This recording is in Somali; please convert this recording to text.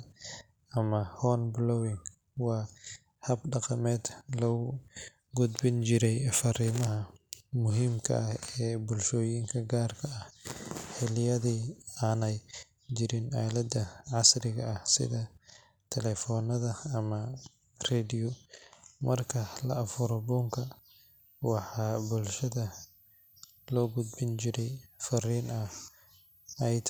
ama horn blowing waa hab dhaqameed lagu gudbin jiray farriimaha muhiimka ah ee bulshooyinka, gaar ahaan xilliyadii aanay jirin aaladaha casriga ah sida taleefannada ama radios. Marka la afuuro buunka, waxaa bulshada loo gudbin jiray farriin ay